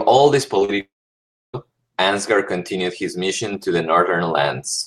all this political Ansgar continued his mission to the northern lands.